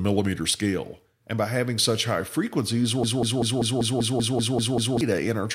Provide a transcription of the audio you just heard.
millimeter scale. And by having such high frequencies, we're data in our